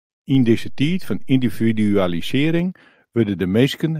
Yn dizze tiid fan yndividualisearring wurde de minsken